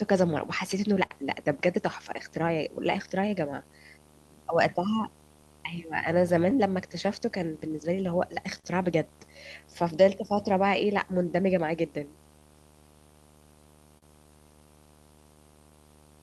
كذا مرة وحسيت انه لا لا ده بجد تحفة اختراع يا- لا اختراع يا جماعة وقتها ايوه انا زمان لما اكتشفته كان بالنسبة لي اللي هو لا اختراع بجد ففضلت فترة بقى ايه لا مندمجة معاه جدا